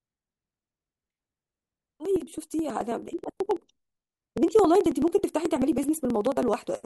طيب شفتي انا انت أساساً- يا بنتي والله ده انت ممكن تفتحي تعملي بيزنس بالموضوع ده لوحده